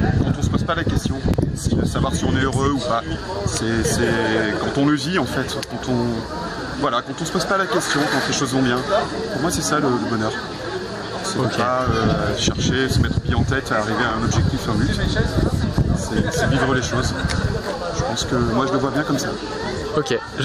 quand on se pose pas la question savoir si on est heureux ou pas. C'est quand on le vit en fait, quand on voilà, quand on se pose pas la question, quand les choses vont bien. Pour moi, c'est ça le, bonheur. C'est pas euh, chercher, se mettre bien en tête, arriver à un objectif, un but. C'est vivre les choses. Je pense que moi, je le vois bien comme ça. Ok,